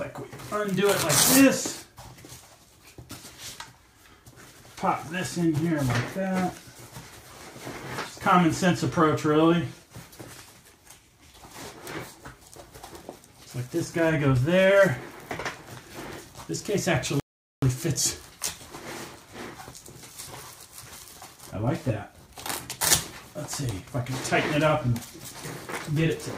like we undo it like this. Pop this in here like that. Just common sense approach, really. Like this guy goes there. This case actually fits. I like that. Let's see if I can tighten it up and get it to